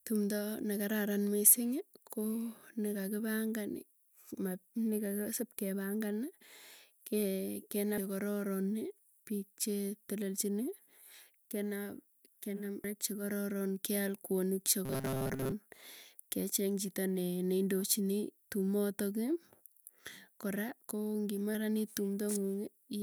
Tumdo negararan mising kone kashipkepangan kenap chekororon pik che telelchinin kenap ingoroik chekororon keal kwonik chekororon kecheng chito neindochinin tumotok kora kogararanit tumdo ngu`m